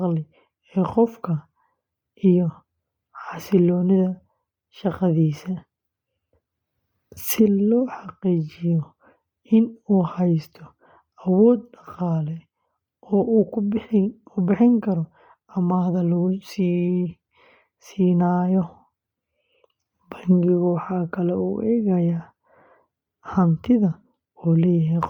dakhli ee qofka iyo xasilloonida shaqadiisa, si loo xaqiijiyo in uu haysto awood dhaqaale oo uu ku bixin karo amaahda lagu siinayo. Bangigu waxa kale oo uu eegaa hantida uu leeyahay